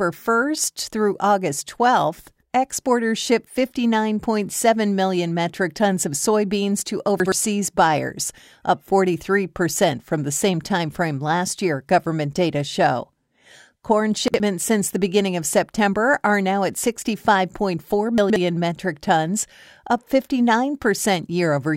1st through August 12th, Exporters ship 59.7 million metric tons of soybeans to overseas buyers, up 43% from the same time frame last year, government data show. Corn shipments since the beginning of September are now at 65.4 million metric tons, up 59% year over